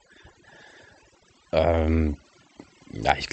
Ähm, ja, ich